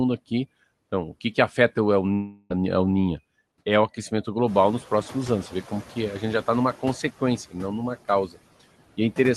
aqui. Então, o que, que afeta o El Ninho El Ninha? É o aquecimento global nos próximos anos. Você vê como que é. a gente já está numa consequência, não numa causa. E é interessante